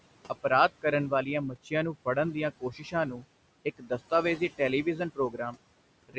ਅਪਰਾਧ ਕਰਨ ਵਾਲੀਆਂ ਮੱਛੀਆਂ ਨੂੰ ਫੜਨ ਦੀਆਂ ਕੋਸ਼ਿਸ਼ਾਂ ਨੂੰ ਇੱਕ ਦਸਤਾਵੇਜ਼ੀ ਟੈਲੀਵਿਜ਼ਨ ਪ੍ਰੋਗਰਾਮ,